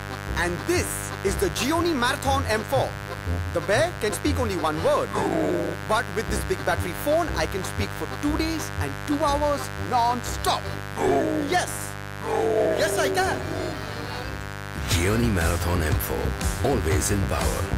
And this is the Gionee Marathon M4. The bear can speak only one word. But with this big battery phone, I can speak for two days and two hours non-stop. Yes. Yes, I can. Gionee Marathon M4. Always in power.